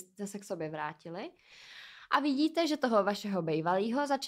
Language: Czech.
byste se k sobě vrátili. A vidíte, že toho vašeho bejvalýho začali